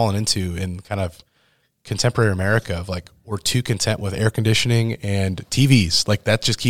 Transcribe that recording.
into and kind of contemporary America of like we're too content with air conditioning and TVs. Like that just